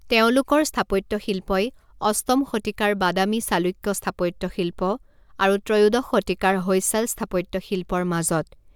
তেওঁলোকৰ স্থাপত্যশিল্পই অষ্টম শতিকাৰ বাদামী চালুক্য স্থাপত্যশিল্প আৰু ত্ৰয়োদশ শতিকাৰ হৈছাল স্থাপত্যশিল্পৰ মাজত